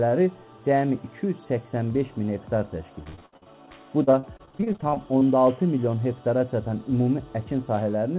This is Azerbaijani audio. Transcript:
cəmi 285 min hektar təşkil etdi. Bu da 1.6 milyon hektara çatan ümumi əkin sahələrinin